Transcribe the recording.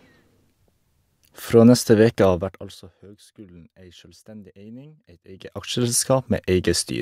Frå neste veke av vert altså høgskulen ei sjølvstendig eining, eit eige aksjeselskap med eige styre.